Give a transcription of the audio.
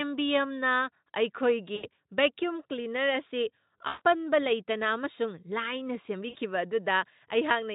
ꯀꯦꯝꯕꯤꯌꯝꯅ ꯑꯩꯈꯣꯏꯒꯤ vacuum cleaner ꯑꯁꯤ ꯑꯄꯟꯕ ꯂꯩꯇꯅ ꯑꯃꯁꯨꯡ ꯂꯥꯏꯅ ꯁꯦꯝꯕꯤꯈꯤꯕ ꯑꯗꯨꯗ ꯑꯩꯍꯥꯛꯅ